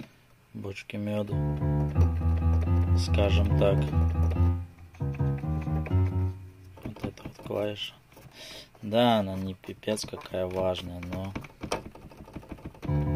бочки меда, скажем так. Вот это вот клавиша. Да, она не пипец какая важная, но